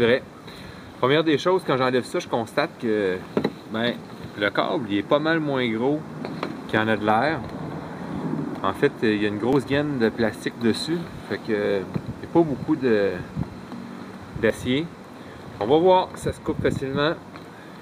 vrai. Première des choses, quand j'enlève ça, je constate que ben, le câble il est pas mal moins gros qu'il en a de l'air. En fait, euh, il y a une grosse gaine de plastique dessus. Fait que il n'y a pas beaucoup d'acier. On va voir, ça se coupe facilement.